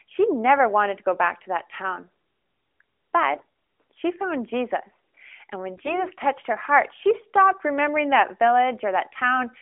she never wanted to go back to that town. But she found Jesus. And when Jesus touched her heart, she stopped remembering that village or that town